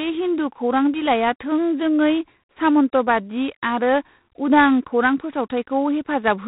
हिन्दु खौरां बिलाइआ थोंजोङै सामन्तबादी आरो उदां खौरां फोसावथायखौ हेफाजाब